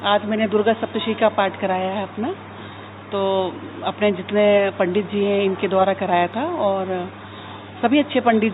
आज मैंने दुर्गा सप्तशी का पाठ कराया है अपना तो अपने जितने पंडित जी हैं इनके द्वारा कराया था और सभी अच्छे पंडित